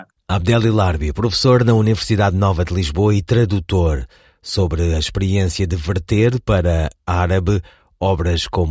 facto. Abdel Larbi, professor na Universidade Nova de Lisboa e tradutor, sobre a experiência de verter para árabe obras como